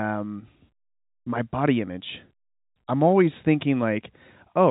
um my body image. I'm always thinking like, "Oh,